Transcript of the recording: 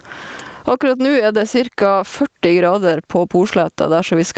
Akkurat nå er det cirka førti grader på Posletta der som vi